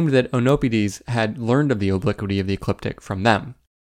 that Oenopides had learned of the obliquity of the ecliptic from them.